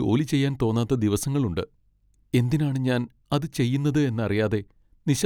ജോലി ചെയ്യാൻ തോന്നാത്ത ദിവസങ്ങളുണ്ട്, എന്തിനാണ് ഞാൻ അത് ചെയ്യുന്നത് എന്നറിയാതെ